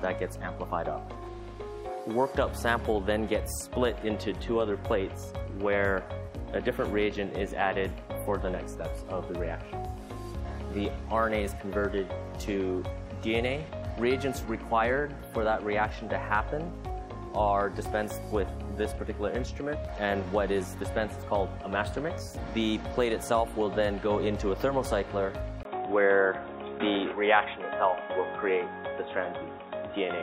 that gets amplified up worked up sample then gets split into two other plates where a different reagent is added for the next steps of the reaction. The RNA is converted to DNA. Reagents required for that reaction to happen are dispensed with this particular instrument, and what is dispensed is called a master mix. The plate itself will then go into a thermocycler where the reaction itself will create the strands of DNA.